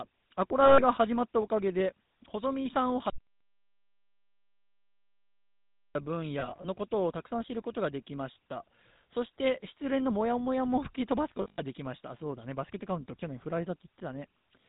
アコラが始まったおかげで、細見さんをは分野のことをたくさん知ることができました。そして、失恋のモヤモヤも吹き飛ばすことができました。そうだね、バスケットカウント去年振られたって言ってたね。